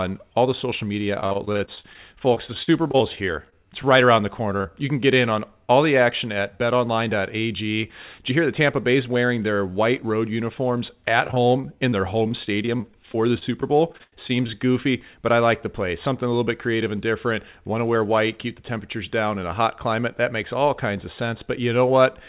on all the social media outlets. Folks, the Super Bowl's here. It's right around the corner. You can get in on all the action at betonline.ag. Did you hear that Tampa Bay's wearing their white road uniforms at home in their home stadium for the Super Bowl? Seems goofy, but I like the play. Something a little bit creative and different. Want to wear white, keep the temperatures down in a hot climate. That makes all kinds of sense. But you know what?